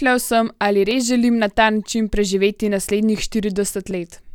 sem, ali res želim na ta način preživeti naslednjih štirideset let.